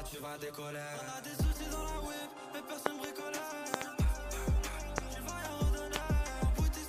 tu vas décoller. On a des soucis dans la web, mais personne ne bricolait. Tu vas y redonner. On poutait